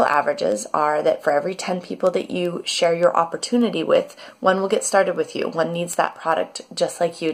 averages are that for every 10 people that you share your opportunity with, one will get started with you. One needs that product just like you